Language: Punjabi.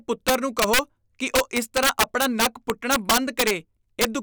ਪੁੱਤਰ ਨੂੰ ਕਹੋ ਕਿ ਉਹ ਇਸ ਤਰ੍ਹਾਂ ਆਪਣਾ ਨੱਕ ਪੁੱਟਣਾ ਬੰਦ ਕਰੇ। ਇਹ